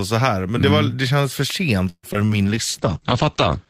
och så här. Men det, var, mm. det kändes för sent för min lista. Ja, fattar.